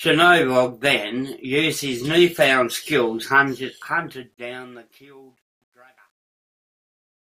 Chernevog then, using his new-found skills, hunted down and killed Draga.